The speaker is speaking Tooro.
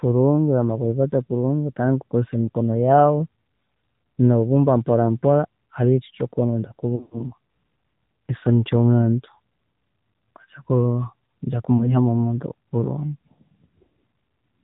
kulungi, omare kulirubata kulungi otandike kukozesa emikono yaawe nobumba mpora mpora hari ekyo ekyokuba noyenda kubumba, ekisani kyomuntu, aho noija kumwiihamu omuntu owu okurola ogu.